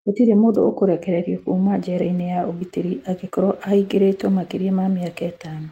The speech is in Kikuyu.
Gũtirĩ mũndũ ũkũrekererio kuuma njera-inĩ ya ũgitĩri angĩkorũo ahingĩrĩtwo makĩria ma mĩaka ĩtano.